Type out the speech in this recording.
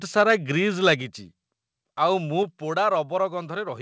ସାରା grease ଲାଗିଚି ଆଉ ମୁଁ ପୋଡ଼ା ରବର ଗନ୍ଧରେ